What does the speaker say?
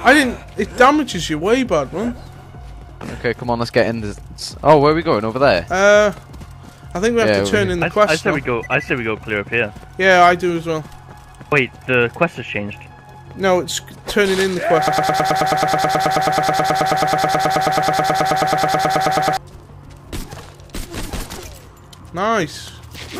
I didn't. It damages you way bad, man. Okay, come on, let's get in. This... Oh, where are we going? Over there? Uh, I think we have yeah, to turn in the I, quest. I say we go. I say we go clear up here. Yeah, I do as well. Wait, the quest has changed. No, it's turning in the quest Nice.